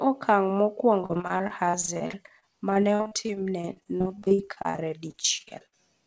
okang' mokwongo mar Hazel mane otimne no dhi kare dichiel.